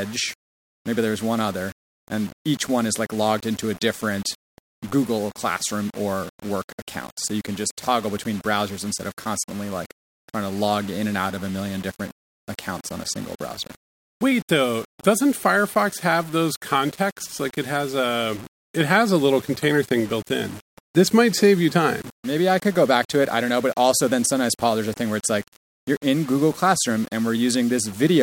Edge. Maybe there's one other, and each one is like logged into a different Google Classroom or work account. So you can just toggle between browsers instead of constantly like trying to log in and out of a million different accounts on a single browser. Wait though, doesn't Firefox have those contexts? Like it has a it has a little container thing built in. This might save you time. Maybe I could go back to it. I don't know. But also, then sometimes, Paul, there's a thing where it's like you're in Google Classroom and we're using this video